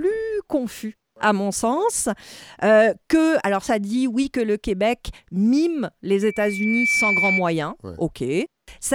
confus à mon sens, euh, que, alors ça dit oui que le Québec mime les États-Unis sans grands moyens. ok. Ça